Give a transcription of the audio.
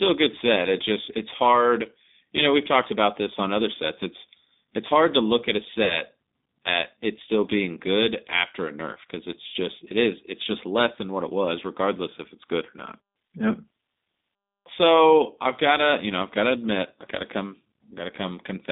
still a good set. It just it's hard. You know, we've talked about this on other sets. It's it's hard to look at a set at it still being good after a nerf because it's just it is it's just less than what it was regardless if it's good or not. Yep. So I've gotta you know I've gotta admit I've gotta come I've gotta come confess